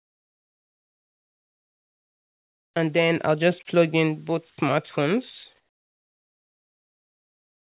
And then I'll just plug in both smartphones.